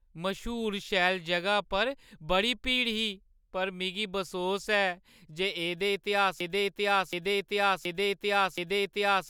मश्हूर शैल ज‘गा पर बड़ी भीड़ ही पर मिगी बसोस ऐ जे एह्दे इतिहास